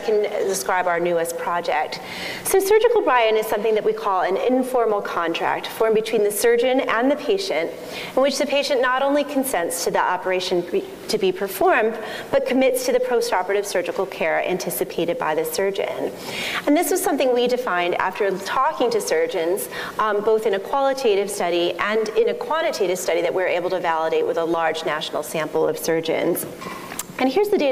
can describe our newest project. So surgical buy-in is something that we call an informal contract formed between the surgeon and the patient, in which the patient not only consents to the operation to be performed, but commits to the postoperative surgical care anticipated by the surgeon. And this was something we defined after talking to surgeons, um, both in a qualitative study and in a quantitative study that we are able to validate with a large national sample of surgeons. And here's the data